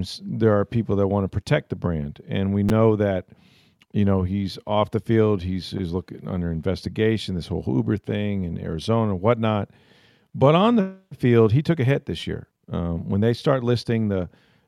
there are people that want to protect the brand, and we know that. You know he's off the field. He's, he's looking under investigation. This whole Uber thing in Arizona, and whatnot. But on the field, he took a hit this year. Um, when they start listing the